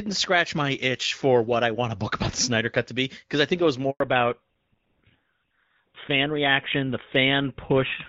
didn't scratch my itch for what I want a book about the Snyder Cut to be because I think it was more about fan reaction, the fan push